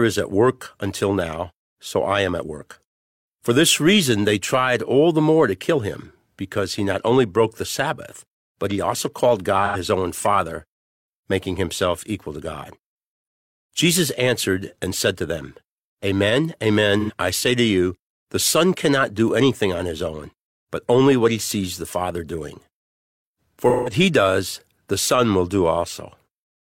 is at work until now, so I am at work. For this reason, they tried all the more to kill him, because he not only broke the Sabbath, but he also called God his own Father, making himself equal to God. Jesus answered and said to them, Amen, amen, I say to you, the Son cannot do anything on his own, but only what he sees the Father doing. For he does, the Son will do also.